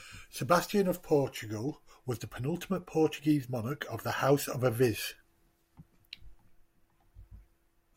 Sebastian of Portugal was the penultimate Portuguese monarch of the House of Aviz.